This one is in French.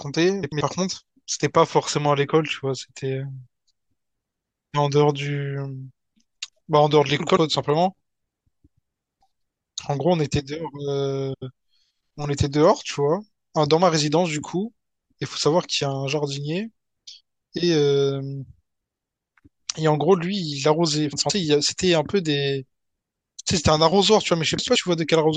raconter, mais par contre, c'était pas forcément à l'école, tu vois, c'était euh, en dehors du... Bah, en dehors de l'école, quoi, tout simplement. En gros, on était dehors, euh, on était dehors, tu vois, Ah, dans ma résidence, du coup. Il faut savoir qu'il y a un jardinier. Et euh, Et en gros, lui, il arrosait. Enfin, tu sais, il- c'était un peu des. Tu sais, c'était un arrosoir, tu vois, mais je sais pas si tu vois de quel arrosoir